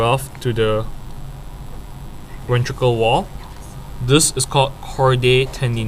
valve to the ventricle wall. This is called chordae tendineae.